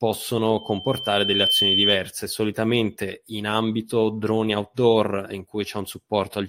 possono comportare delle azioni diverse. Solitamente in ambito droni outdoor, in cui c'è un supporto al